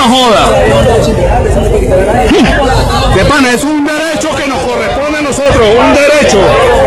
joda. De pana, es un